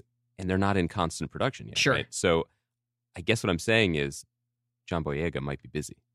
and they're not in constant production yet. Sure. Right? So, I guess what I'm saying is, John Boyega might be busy.